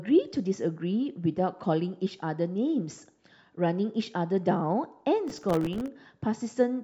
agree to disagree without calling each other names running each other down and scoring partisan